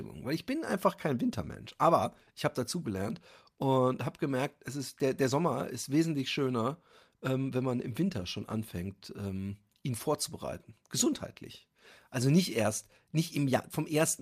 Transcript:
Stimmung, weil ich bin einfach kein Wintermensch. Aber ich habe dazugelernt und habe gemerkt, es ist der, der Sommer ist wesentlich schöner, ähm, wenn man im Winter schon anfängt, ähm, ihn vorzubereiten, gesundheitlich. Also nicht erst, nicht im Jahr, vom 1.